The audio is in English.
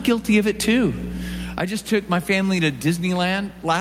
guilty of it too. I just took my family to Disneyland last